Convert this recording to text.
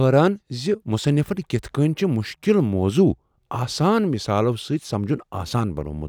حیران زِ مصنفن کتھ کٔنۍ چھ مشکل موضوع آسان مثالو سۭتۍ سمجُن آسان بنوومت۔